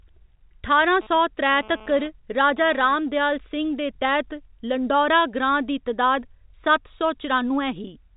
ठारां सौ त्रै तक्कर, राजा राम दयाल सिंह दे तैह्‌‌‌त लंढौरा ग्रां दी तदाद सत्त सौ चरानुए ही।